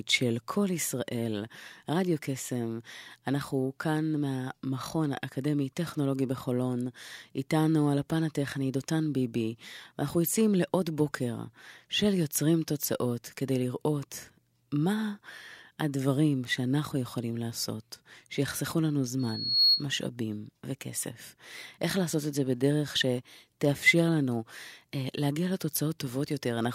של כל ישראל, רדיו קסם. אנחנו כאן מהמכון האקדמי-טכנולוגי בחולון, איתנו על הפן הטכני דותן ביבי, ואנחנו יוצאים לעוד בוקר של יוצרים תוצאות כדי לראות מה הדברים שאנחנו יכולים לעשות, שיחסכו לנו זמן, משאבים וכסף. איך לעשות את זה בדרך שתאפשר לנו אה, להגיע לתוצאות טובות יותר. אנחנו